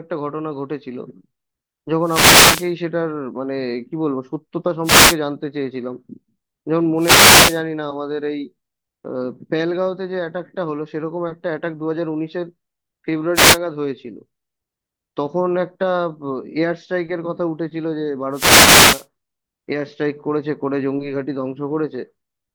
একটা ঘটনা ঘটেছিল যখন আমরা অনেকেই সেটার মানে কি বলবো সত্যতা সম্পর্কে জানতে চেয়েছিলাম যেমন মনে আছে কিনা জানি না আমাদের এই আহ, পেহেলগাঁওতে যে অ্যাটাকটা হলো সেরকম একটা অ্যাটাক দু হাজার উনিশের ফেব্রুয়ারি নাগাদ হয়েছিল তখন একটা এয়ার স্ট্রাইকের কথা উঠেছিল যে ভারতীয় সেনা এয়ার স্ট্রাইক করেছে করে জঙ্গি ঘাঁটি ধ্বংস করেছে